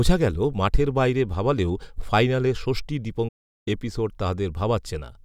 বোঝা গেল মাঠের বাইরে ভাবালেও ফাইনালে ষষ্ঠী দীপঙ্কর এপিসোড তাদের ভাবাচ্ছে না